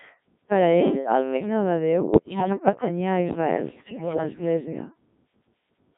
Per a ell el Regne de Déu ja no pertanyia a Israel sinó a l'Església.